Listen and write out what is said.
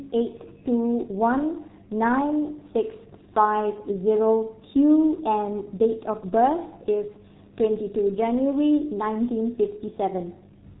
eight two one nine six five zero Q and date of birth is twenty two January nineteen fifty seven